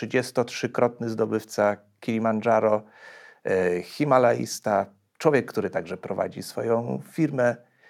33-krotny zdobywca Kilimandżaro, y, Himalajista, człowiek, który także prowadzi swoją firmę